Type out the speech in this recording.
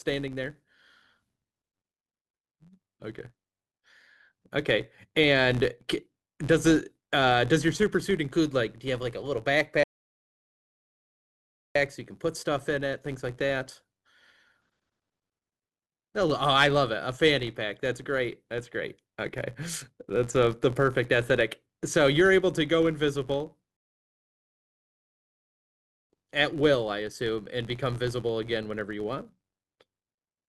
standing there. Okay. Okay. And c- does it uh does your super suit include like do you have like a little backpack so you can put stuff in it, things like that? No, oh, I love it. A fanny pack. That's great. That's great. Okay. That's a, the perfect aesthetic. So you're able to go invisible at will, I assume, and become visible again whenever you want.